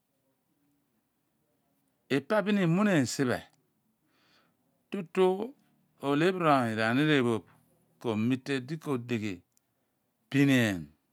ipe bin emuneen siphe tutu olebirioy raniiraphogh ko metee di ko dighi pinien